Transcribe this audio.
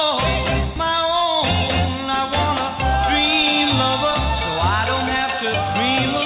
my own. I want a dream lover so I don't have to dream